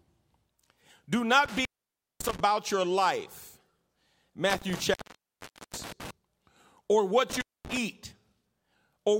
do not about your life, Matthew or what eat, or